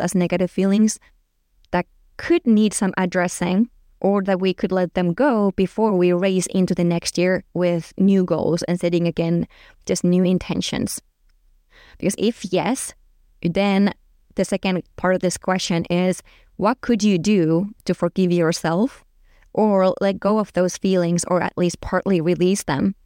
as negative feelings that could need some addressing or that we could let them go before we race into the next year with new goals and setting again just new intentions. Because if yes, then the second part of this question is what could you do to forgive yourself or let go of those feelings or at least partly release them